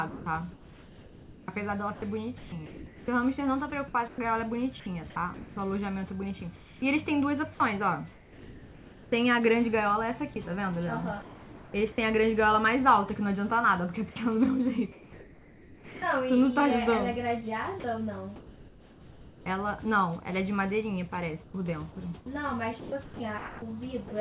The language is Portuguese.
tá? Apesar dela ser bonitinha. O seu hamster não tá preocupado se a gaiola é bonitinha, tá? Seu alojamento é bonitinho. E eles têm duas opções, ó. Tem a grande gaiola, essa aqui, tá vendo, Léo? Uhum. Eles têm a grande gaiola mais alta, que não adianta nada, porque é pequena do mesmo jeito. Não, tu e, não tá é, ela é gradeada ou não? Ela. Não, ela é de madeirinha, parece, por dentro. Não, mas tipo assim, a, o vidro,